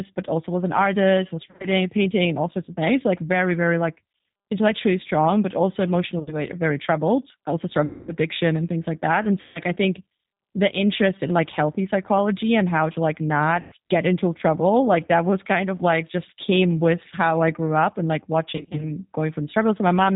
but also was an artist, was writing, painting, all sorts of things. Like very, very like intellectually strong, but also emotionally very, very troubled. Also struggled addiction and things like that. And like I think the interest in like healthy psychology and how to like not get into trouble. Like that was kind of like just came with how I grew up and like watching him going from the struggle. So my mom